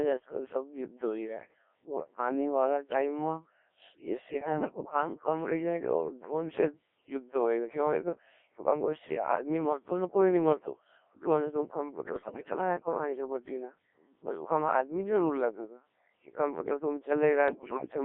जाज़ कल यूद्ध हुई रहा है और आनिवाला टाइम मा ये सेनना को काम कम रही जाएगे। और ड्रोन से यूद्ध हुईगा, क्यों है कि वो काम एका आदमी अदमी मरतो न। कोई नहीं मरतो, ड्रोन से तुम काम टॉर सेदका, चला आ द्रोन से